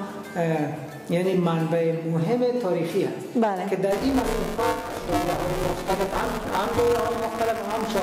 یعنی منبع مهم تاریخی است بله. که در این مسکوکات دوره های مختلف هم هم دوره های مختلف هم